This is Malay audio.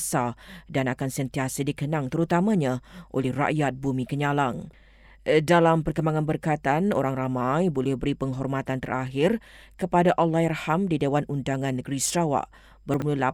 besar dan akan sentiasa dikenang terutamanya oleh rakyat bumi Kenyalang. Eh, dalam perkembangan berkatan, orang ramai boleh beri penghormatan terakhir kepada Allahyarham di Dewan Undangan Negeri Sarawak bermula